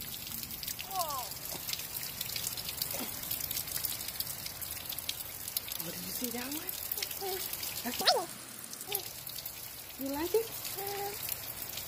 Whoa. Oh, did you see that one? That's lightning. You like it?